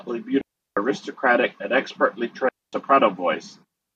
beautiful, aristocratic and expertly trained soprano voice.